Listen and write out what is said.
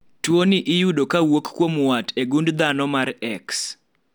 tuoni iyudo kawuok kuom wat e gund dhano mar x